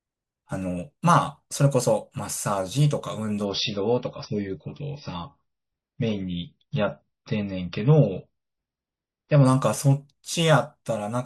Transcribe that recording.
あの、まあ、それこそ、マッサージとか、運動指導とか、そういうことをさ、メインにやってんねんけど、でもなんか、そっちやったらな